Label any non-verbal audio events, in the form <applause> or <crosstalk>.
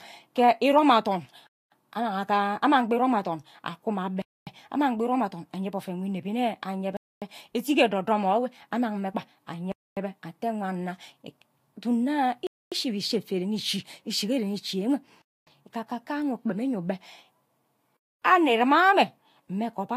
ke irom athon annuk <hesitation> amang iba irom athon aku mma abe amang gba irom athon uku mma abe amang kpa irom athon anye be oven wo inebi nne anye be edik edodomo ewe amang mme kpa anye be ate wana <hesitation> dunk nna ishi. ke efia ishi ren ichi ren ichi ewe nke akak ayo nwo ukpem iny ukpe anno annuk mma <hesitation> mm anno egop